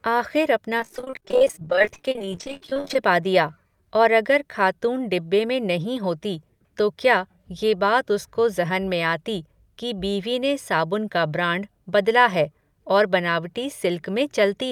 आख़िर अपना suitcase berth के नीचे क्यों छिपा दिया, और अगर खातून डिब्बे में नहीं होती, तो क्या, ये बात उसको ज़हन में आती, कि बीवी ने साबुन का ब्राण्ड बदला है, और बनावटी सिल्क में चलती